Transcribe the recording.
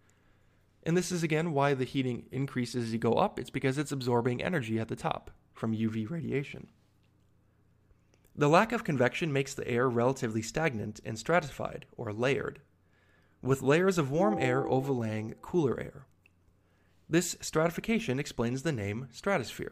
And this is again why the heating increases as you go up. It's because it's absorbing energy at the top from UV radiation. The lack of convection makes the air relatively stagnant and stratified, or layered, with layers of warm air overlaying cooler air. This stratification explains the name stratosphere.